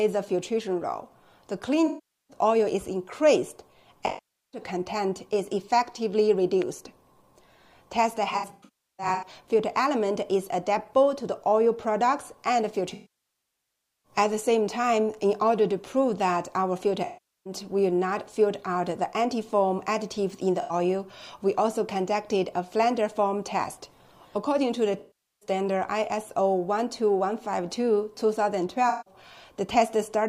the filtration role. The cleanness the oil is increased content is effectively reduced. Test has proven that filter element is adaptable to the oil products and filtration At the same time, in order to prove that our filter will not filter out the anti-foam additives in the oil, we also conducted a Flender foam test. According to the standard ISO 12152-2012, the test starting